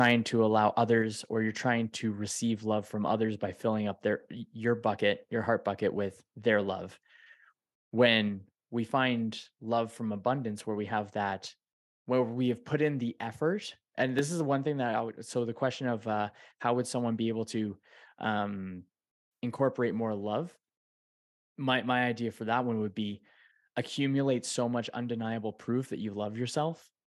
trying to allow others or you're trying to receive love from others by filling up their your bucket, your heart bucket with their love. When we find love from abundance where we have that where we have put in the effort and this is the one thing that I would, so the question of uh, how would someone be able to um, incorporate more love? My my idea for that one would be accumulate so much undeniable proof that you love yourself